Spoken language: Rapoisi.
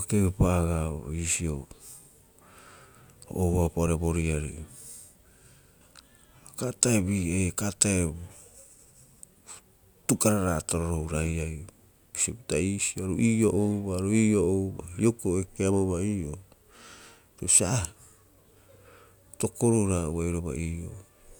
eke'opa agaa o iisio o ouaupa oo'ore bo riari. Uka ata'e bi'ee uka ata'e atukara raataroroo hura'iai bisio pita iisio aru ii'oo oubaa, aru ii'oo oubaa. Hioko'i oira ekeabouba ii'oo, bisio aa, tokoruraha ubai oiraba ii'oo,